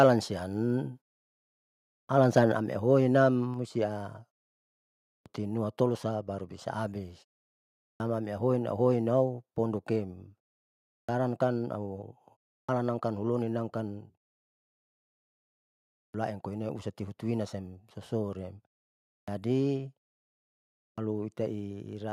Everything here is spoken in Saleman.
alan siam alan san amiahuoinam mustisoa putunimatolu baru bisa abis sam auhinoi hianoi nau pondok em sakarang tam au alanam kan huloninamkan pilaikoine husatu utunima sansasori jadi kalo itai